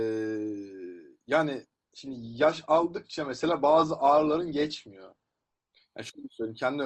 yani şimdi yaş aldıkça mesela bazı ağrıların geçmiyor. Yani şöyle söyleyeyim, kendi